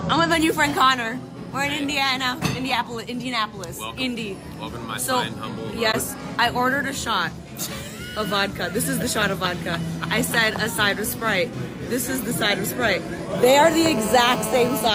I'm with my new friend Conor. We're in Indiana, Indianapolis, Indianapolis, Welcome. Indy. Welcome to my so, fine, humble. Yes, road. I ordered a shot of vodka. This is the shot of vodka. I said a side of Sprite. This is the side of Sprite. They are the exact same